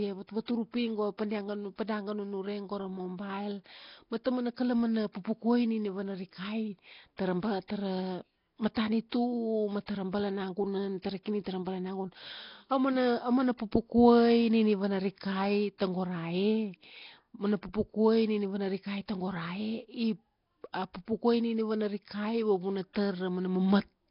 tie vatvatur upi go, padia ga nu, pa da ga nunure go ra mobile. Ma tamana pupukuai nina i vana rikai, tara bar, tara matanitu ma tara balanagunan, tara kini tara balanagunan. Aumana, aumana pupukuai nina i vana rikai tago ra e, mana pupukuai nina i vana rikai tago ra e, i, a pupukuai nina i vana rikai i vavuna tar ra mana mamat.